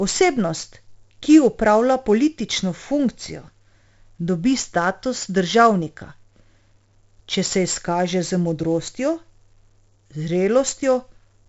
Osebnost, ki opravlja politično funkcijo, dobi status državnika, če se izkaže z modrostjo, zrelostjo,